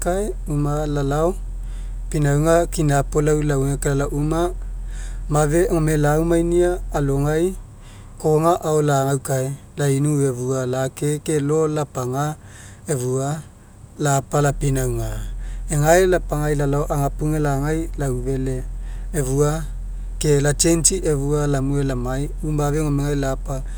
uma lalao pinauga kina puo lau lauegekae lau uma mafe gome laumainia alogai koga ao lagaukae lainu efua lake ke lo'o lapaga efua lapa lapinauga egae lapagai lalao agapuge lagai laufele efua ke la change'i efua lamue lamai uma mafe gomegai lapa